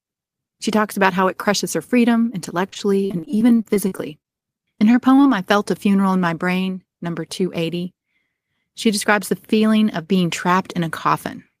She talks about how it crushes her freedom intellectually and even physically. In her poem, I Felt a Funeral in My Brain, number 280, she describes the feeling of being trapped in a coffin,